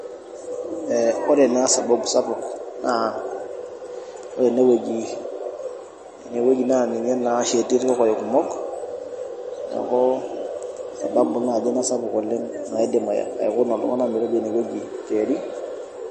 Eh ore naa sababu naa, ore ene wueji, ene wueji naa ninye naa oshi etii irkokoyo kumok . Neaku sababu naaji ina sapuk oleng naidim aikuna iltunganak metejo ine weuji Njeri